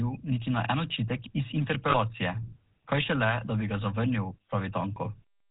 niti na en očitek iz interpelacije, kaj šele da bi ga zavrnil, pravi Tanko.